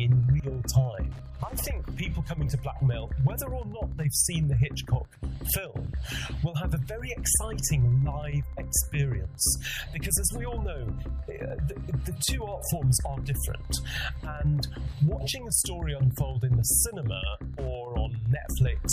in real time. I think people coming to Blackmail, whether or not they've seen the Hitchcock film, will have a very exciting live experience. Because as we all know, eh, the, the two art forms are different. And watching a story unfold in the cinema or on Netflix